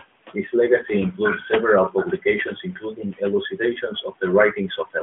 His legacy includes several publications, including elucidations of the writings of